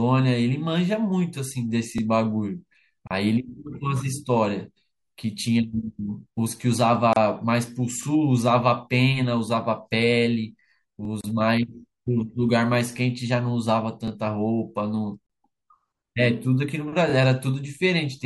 ele manja muito assim desse bagulho. Aí ele contou as histórias que tinha os que usava mais pro sul, usava pena, usava pele, os mais o lugar mais quente já não usava tanta roupa, não. É, tudo aqui no Brasil era tudo diferente.